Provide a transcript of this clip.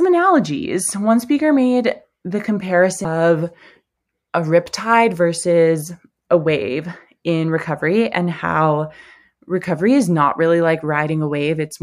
analogies. One speaker made the comparison of a riptide versus a wave in recovery and how recovery is not really like riding a wave, it's